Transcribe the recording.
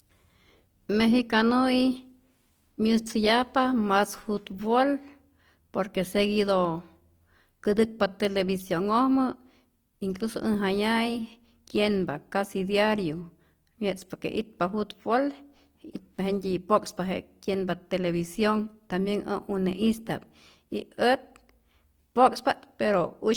Mejicano'i myäjtzäyajpa mas futbol, por que seguido kätäkpa television'ojmä y tzäj äj jaya'i kyenpa casi diariu, mye'tzpa que itpa futbol jentyi po'kspa, jenä kyenpa televisión, tambien ä une'ista'p y ät po'kspa't pero